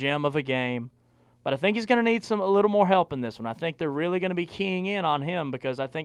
gem of a game. But I think he's going to need some a little more help in this one. I think they're really going to be keying in on him because I think